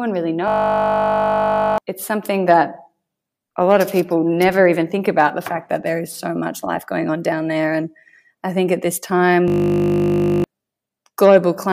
one really knows, it's something that a lot of people never even think about the fact that there is so much life going on down there. And I think at this time global